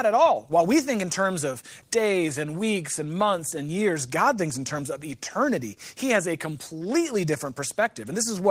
at all. While we think in terms of days and weeks and months and years, God thinks in terms of eternity. He has a completely different perspective. And this is